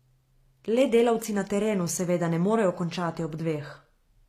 Le delavci na terenu seveda ne morejo končati ob dveh.